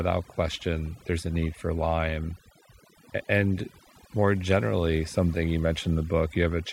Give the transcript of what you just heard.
without question, there's a need for Lyme and more generally something you mentioned in the book. You have a